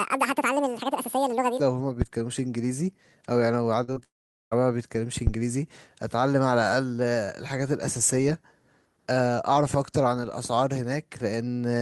ابدا حتى اتعلم الحاجات الاساسيه للغه دي لو هما بيتكلموش انجليزي او يعني لو عدد شعبها ما بيتكلمش انجليزي اتعلم على الاقل آه، الحاجات الاساسيه آه، اعرف اكتر عن الاسعار هناك لان